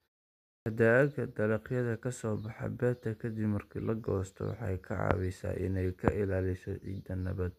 Hadhaaga dalagyada ka soo baxa beerta ka dib marka la goosto waxay ka caawisaa inay ka ilaaliso ciidda nabaadguurka.